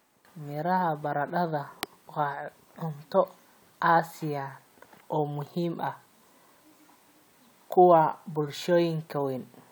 Miraha baradadha wa cunto aasaasi oo muhiim ah kwa bulshooyin wengi.